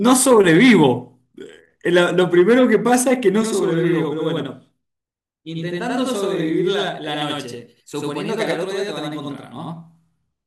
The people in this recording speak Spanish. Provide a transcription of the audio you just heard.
No sobrevivo. Lo, lo primero que pasa es que no sobrevivo, pero bueno, intentando sobrevivir la, la noche, suponiendo que al otro día te van a encontrar, ¿no?